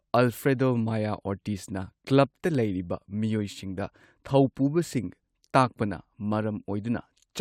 Alfredo Maya ꯑꯣꯔꯇꯤꯖꯅ ꯀ꯭ꯂꯕꯇ ꯂꯩꯔꯤꯕ ꯃꯤꯑꯣꯏꯁꯤꯡꯗ ꯊꯧꯄꯨꯕꯁꯤꯡ ꯇꯥꯛꯄꯅ ꯃꯔꯝ ꯑꯣꯏꯗꯨꯅ